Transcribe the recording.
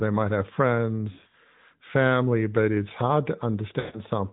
they might have friends, family, but it's hard to understand something